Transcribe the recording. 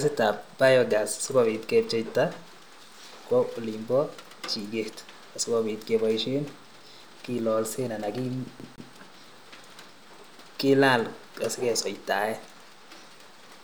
gasit ab biogas sikobit kepcheita kwo olin bo chiket asikobit keboisien kilolsen anan kilal asikesoitaen